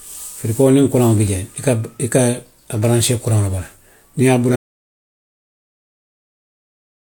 ko niŋ kuraŋo bi j ee, i ka, i ka a baransee kuraŋo le bala. Niŋ i ye a baransee